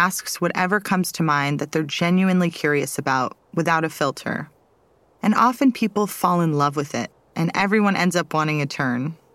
asks whatever comes to mind that they're genuinely curious about without a filter. And often people fall in love with it, and everyone ends up wanting a turn.